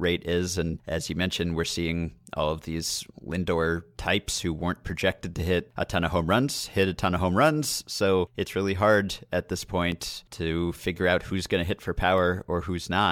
rate is. And as you mentioned, we're seeing all of these Lindor types who weren't projected to hit a ton of home runs hit a ton of home runs. So it's really hard at this point to figure out who's going to hit for power or who's not